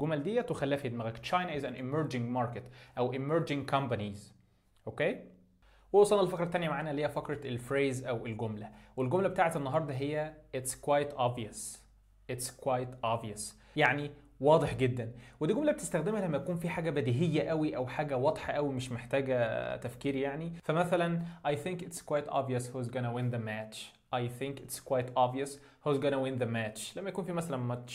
الجمل ديت وخليها في دماغك China is an emerging market او emerging companies اوكي ووصلنا للفقرة التانية معانا اللي هي فقرة الفريز أو الجملة، والجملة بتاعت النهاردة هي It's quite obvious It's quite obvious يعني واضح جدا ودي جمله بتستخدمها لما يكون في حاجه بديهيه قوي او حاجه واضحه قوي مش محتاجه تفكير يعني فمثلا I think it's quite obvious who's gonna win the match I think it's quite obvious who's gonna win the match لما يكون في مثلا ماتش